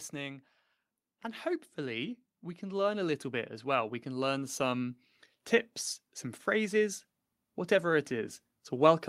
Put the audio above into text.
listening, and hopefully we can learn a little bit as well. We can learn some tips, some phrases, whatever it is. So, welcome